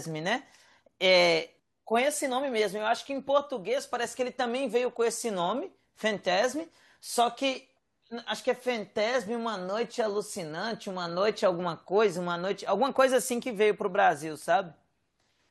né? É, com esse nome mesmo. Eu acho que em português parece que ele também veio com esse nome, Fantasm, só que n- acho que é Fantasm, uma noite alucinante, uma noite alguma coisa, uma noite, alguma coisa assim que veio pro Brasil, sabe?